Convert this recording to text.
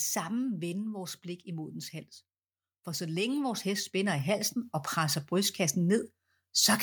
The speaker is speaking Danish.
samme vende vores blik imod dens hals. For så længe vores hest spænder i halsen og presser brystkassen ned, så